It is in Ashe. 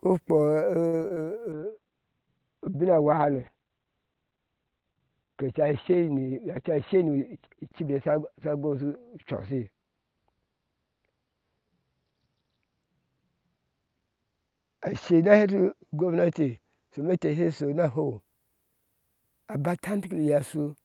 ko kpɔ ɛɛ obina wahane ke ci shei nii a cai shei nii cibi eye sha sha goshu u cɔshii ashe na hɛti ugounati tun ente she shona hou aga tanki yir ashu